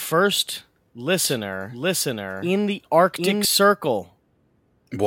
first listener in the Arctic Circle.